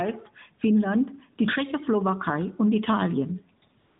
Schweiz, Finnland, die Tschechoslowakei und Italien.